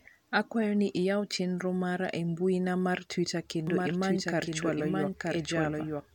akwayo ni iyaw chenro mara e mbuina mar twita kendo imany kar chwalo ywak e java